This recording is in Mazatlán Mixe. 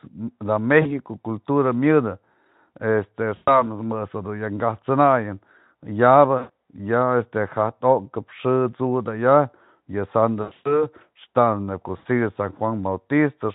da mexico cultura myëdë, este ëxtamët's më ëjt's dadun ka'ap t'sënayën ya'abë ya este ja'ajtokëp xë t'su da ya'a, yë sandë xë, ëxtamët's nebya xi'i je san juan bautista